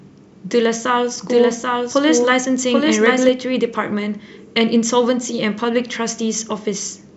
De La Salle School Police Licensing and Regulatory Department and Insolvency and Public Trustee's Office